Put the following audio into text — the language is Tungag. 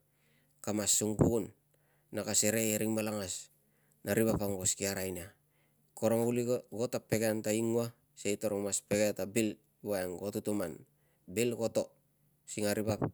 kamas sung pukun na ka sere e ring malangas na ri vap aungos ki arai nia. Karung ago ta pege an ta ingua, sikei tarung pege ta bil vioang ko tutuman, bil ko to using a ri vap